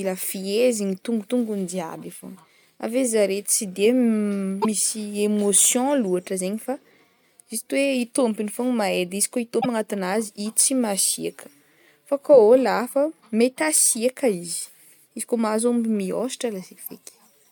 fihezegny ny tongotongony jiaby i fogna, ave zare tsy de m misy emotion loatra zegny fa, juste hoe i tômpogny fogny mahe de izy i tompogny magnatona azy i tsy masiaka, fao koa olo hafa mety asiaka izy, izy koa mahazo aomby mihôzatra la se feky.